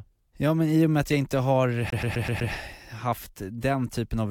Ja, men i och med att jag inte har haft den typen av